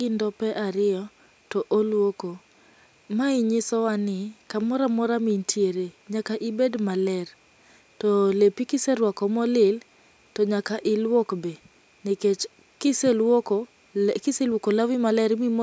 gindope ariyo, to oluoko. Mae nyisowa ni kamoro amotro ma intiere nyaka ibed maler. To lepi kiseruako molil to nyaka iluok be nikech kiseluoko kiseluoko lawi maler mimoyo